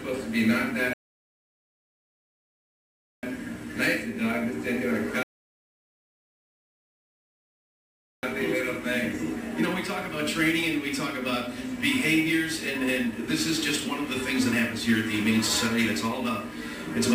supposed to be not that nice a dog, just into a cuddly little thing. You know, we talk about training and we talk about behaviors, and, and this is just one of the things that happens here at the Humane Society. It's all about it's